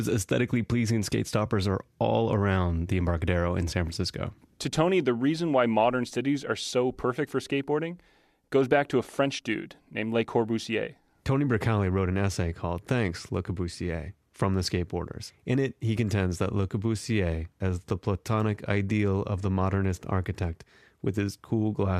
aesthetically pleasing skate stoppers are all around the embarcadero in san francisco to tony the reason why modern cities are so perfect for skateboarding goes back to a french dude named le corbusier tony bracali wrote an essay called thanks le corbusier from the skateboarders. In it, he contends that Le Corbusier, as the platonic ideal of the modernist architect with his cool